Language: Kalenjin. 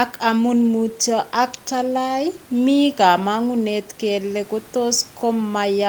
Ak amun mutyo ak talaay, mii kaamangunet kele kotos ko